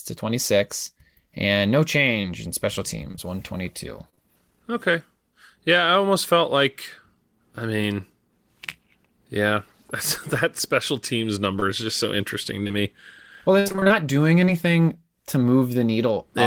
to 26, and no change in special teams, 122. Okay. Yeah, I almost felt like, I mean, yeah, that special teams number is just so interesting to me. Well, this, we're not doing anything to move the needle.